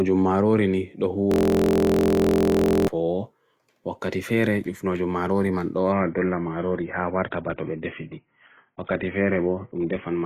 nojum marori ni, dohua defo Wakatifere, if nojum marori man doha dolla marori, haa wartaba tobe defidi Wakatifere bo, dum defan